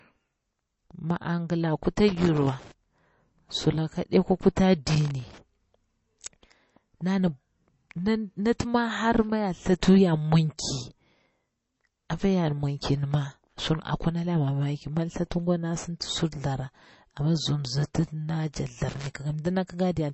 mi an gila kuta girwa sulaka ɗi akwa kuta dini nati ma lormi yaa thati ya mwaki apa ya mwankin ma sun aluwa nalayar mamaki, mi di thati ngwa ɗa sinti sur thlara, amma zum mditi da jakti tharni kikari, gi mdi na kikari anti